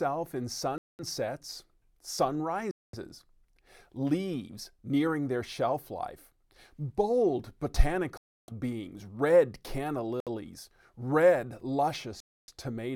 itself in sunsets, sunrises, leaves nearing their shelf life, bold botanical beings, red canna lilies, red luscious tomatoes